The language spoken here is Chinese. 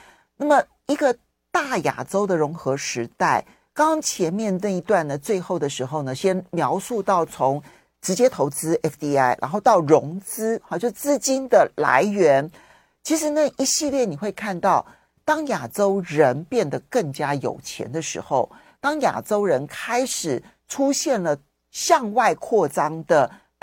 那么一个大亚洲的融合时代。刚前面那一段呢，最后的时候呢，先描述到从。直接投资 FDI，然后到融资，好，就资金的来源，其实那一系列你会看到，当亚洲人变得更加有钱的时候，当亚洲人开始出现了向外扩张的